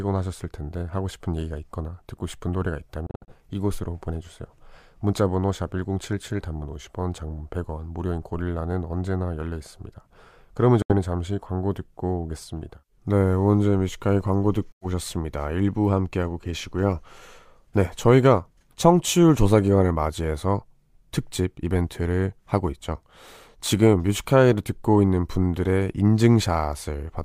피곤하셨을 텐데 하고 싶은 얘기가 있거나 듣고 싶은 노래가 있다면 이곳으로 보내주세요. 문자번호 샵 1077 단문 50원 장문 100원 무료인 고릴라는 언제나 열려 있습니다. 그러면 저희는 잠시 광고 듣고 오겠습니다. 네, 오원재 뮤지카의 광고 듣고 오셨습니다. 일부 함께하고 계시고요. 네, 저희가 청취율 조사 기간을 맞이해서 특집 이벤트를 하고 있죠. 지금 뮤지카이를 듣고 있는 분들의 인증샷을